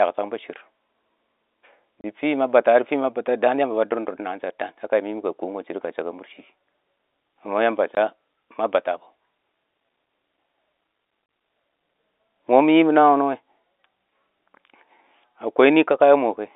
yakshan bʊ shɪrr,dɪ fɪ ma bata, dɪ fɪ bata daan Yamba ba dʊrɪm dʊr na ɪng sha dɪ daan, ya ka yɪmɪn shɪdɔ a mʊrshɪ, amma Yamba a sha ma bata bɔ, mɔ mɪ yɪm naan wʊnɪ wɛ akwaɪ nɪ kaka yɛ mɔ, mɪ